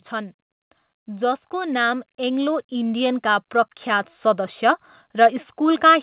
छन्, जसको नाम एङ्ग्लो इन्डियनका प्रख्यात सदस्य र स्कुलका